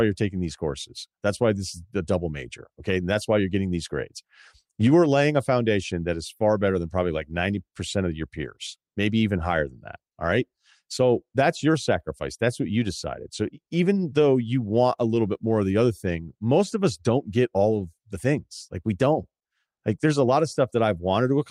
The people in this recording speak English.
you're taking these courses. That's why this is the double major. Okay. And that's why you're getting these grades. You are laying a foundation that is far better than probably like 90% of your peers, maybe even higher than that. All right. So that's your sacrifice. That's what you decided. So even though you want a little bit more of the other thing, most of us don't get all of the things. Like we don't. Like there's a lot of stuff that I've wanted to